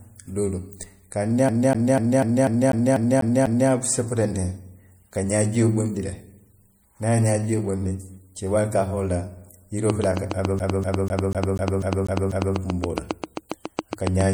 doolu, kaatu niŋ i ye a seppu teŋ tiŋ, a ka ñaajio bondi le, niŋ a ye ñaajio bondi, keebaalu ka a fo wo le ye yiroo fele a be kunboo la a ka ñaajii i ka niŋ i ye a busa teŋ a ka jio muŋ bondi a bala, wo lemu a ñaajio ti